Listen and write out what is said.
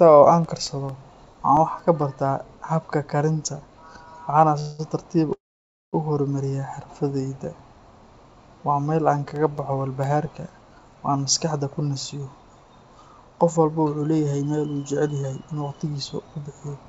oo aan karsado, waxaan wax ka barta habka karinta, waxaana si tartiib ah u horumariyaa xirfaddayda. Waa meel aan kaga baxo walbahaarka, oo aan maskaxda ku nasiyo. Qof walba wuxuu leeyahay meel uu jecel yahay inuu waqtigiisa ku bixiyo,